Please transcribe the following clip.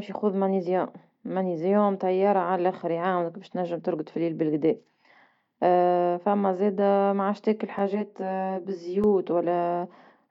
مشي خوذ مغنيزيوم مغنيزيوم طيارة عاللخر يعاونك باش تنجم ترقد فالليل بالقدا، فما زاد معدش تاكل حاجات بالزيوت ولا